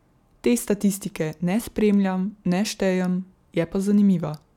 Te statistike ne spremljam, ne štejem, je pa zanimiva.